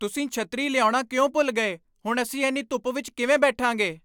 ਤੁਸੀਂ ਛੱਤਰੀ ਲਿਆਉਣਾ ਕਿਉਂ ਭੁੱਲ ਗਏ? ਹੁਣ ਅਸੀਂ ਇੰਨ੍ਹੀ ਧੁੱਪ ਵਿਚ ਕਿਵੇਂ ਬੈਠਾਂਗੇ?